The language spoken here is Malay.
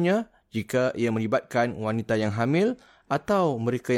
jika ia melibatkan wanita yang hamil atau mereka